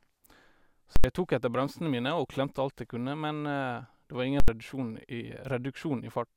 Så jeg tok etter bremsene mine og klemte alt jeg kunne, men det var ingen redusjon i reduksjon i fart.